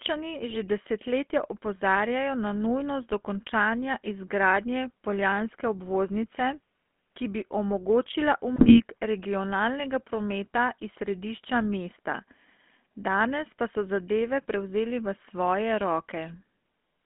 že desetletja opozarjajo na nujnost dokončanja izgradnje poljanske obvoznice, ki bi omogočila umik regionalnega prometa iz središča mesta, danes pa so zadeve prevzeli v svoje roke.